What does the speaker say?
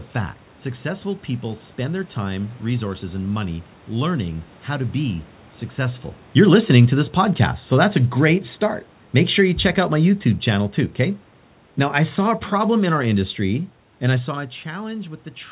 fact. Successful people spend their time, resources, and money learning how to be successful. You're listening to this podcast, so that's a great start. Make sure you check out my YouTube channel too, okay? Now, I saw a problem in our industry and I saw a challenge with the